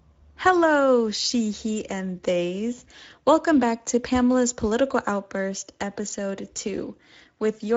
Hello, she, he, and theys. Welcome back to Pamela's Political Outburst, Episode 2, with your